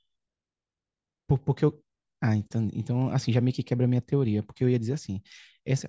Por- Porque eu. Ah, então, então, assim, já meio que quebra a minha teoria, porque eu ia dizer assim, essa.